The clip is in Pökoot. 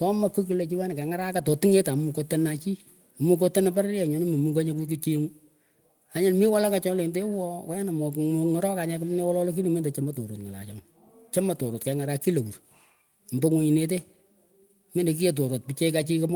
soma kigh kleh chi wena kenyarakah totingetan mukah tanah chih mukh dunah pereryenyuh nyonih mehmukenyeh kuh kchenguh anyih mih wlaka cholendah ewoh wenah mohk muhngorokanyeh kimneh wolo lakini mendah chamah torot nmgaleh chonah chamah torot kenyarak hin lewur mbo ngunyine the mendah kiah torot pikachih ki